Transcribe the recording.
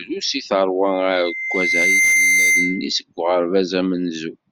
drus i terwa aɛekkaz ɣer yiselmaden-is deg uɣerbaz amenzu.